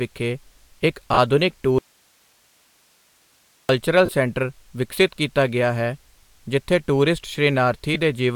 ਵਿਖੇ ਇੱਕ ਆਧੁਨਿਕ ਟੂਰਿਸਟ ਕਲਚਰਲ ਸੈਂਟਰ ਵਿਕਸਿਤ ਕੀਤਾ ਗਿਆ ਹੈ, ਜਿੱਥੇ ਟੂਰਿਸਟ ਸ਼੍ਰੀਨਾਥਜੀ ਦੇ